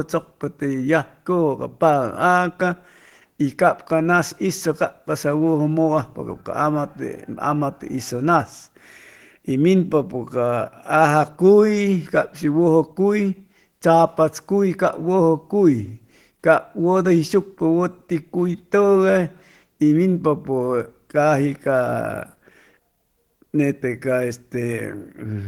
tsucpa te yajcuju ca paac aca y cap ca nas isu cab pasadu wuju muuk ajpa cab ca amate amate isu nas y minpapu ca aja cuy cab si wuju cuy tsaputs cuy cab wuju cuy cab wuduyshucpa wati cuy tugay y min papu caji ca nete ca este.